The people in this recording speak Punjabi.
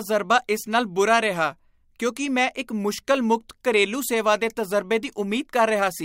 ਤਜ਼ਰਬਾ ਇਸ ਨਾਲ ਬੁਰਾ ਰਿਹਾ ਕਿਉਂਕਿ ਮੈਂ ਇੱਕ ਮੁਸ਼ਕਲ ਮੁਕਤ ਘਰੇਲੂ ਸੇਵਾ ਦੇ ਤਜ਼ਰਬੇ ਦੀ ਉਮੀਦ ਕਰ ਰਿਹਾ ਸੀ